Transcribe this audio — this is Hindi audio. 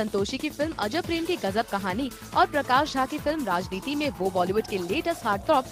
संतोषी की फिल्म अजब प्रेम की गजब कहानी और प्रकाश झा की फिल्म राजनीति में वो बॉलीवुड के लेटेस्ट हार्ड